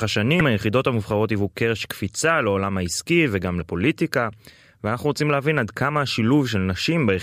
השנים היחידות המובחרות היוו קרש קפיצה לעולם העסקי וגם לפוליטיקה, ואנחנו רוצים להבין עד כמה השילוב של נשים